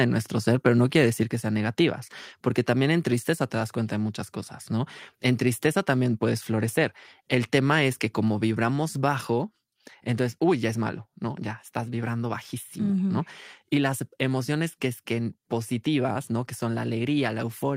de nuestro ser, pero no quiere decir que sean negativas, porque también en tristeza te das cuenta de muchas cosas, ¿no? En tristeza también puedes florecer. El tema es que como vibramos bajo, entonces, uy, ya es malo, ¿no? Ya estás vibrando bajísimo, ¿no? Y las emociones que es que positivas, ¿no? Que son la alegría, la euforia,